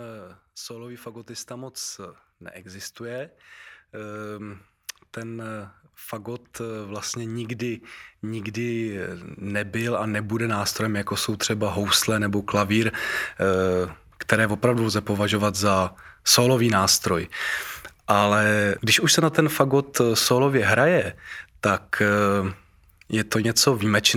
eh, solový fagotista moc neexistuje. Ehm ten eh, fagot eh, vlastně nikdy, nikdy eh, nebyl a nebude nástrojem, jako jsou třeba housle nebo klavír, které opravdu lze považovat za solový nástroj. Ale když už se na ten fagot solově hraje, tak je to něco